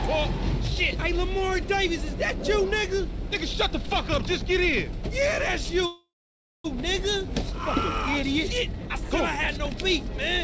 Paul? Shit. Hey, Lamar Davis, is that you, nigga? Nigga, shut the fuck up. Just get in. Yeah, that's you, nigga. Fucking idiot. Shit. I said I had no beef, man.